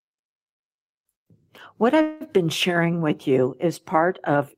What I've been sharing with you is part of